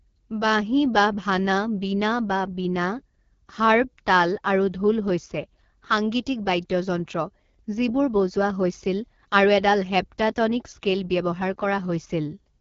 বাঁহী বা ভানা বীণা বা বিনা হাৰ্প তাল আৰু ঢোল হৈছে সাংগীতিক বাদ্যযন্ত্ৰ যিবোৰ বজোৱা হৈছিল আৰু এডাল হেপ্টাটনিক স্কেল ব্যৱহাৰ কৰা হৈছিল।